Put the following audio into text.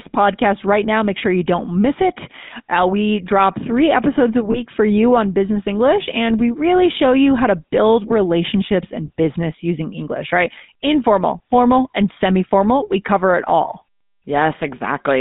podcast right now. Make sure you don't miss it. Uh, we drop three episodes a week for you on Business English, and we really show you how to build relationships and business using English, right? Informal, formal, and semi formal. We cover it all. Yes, exactly.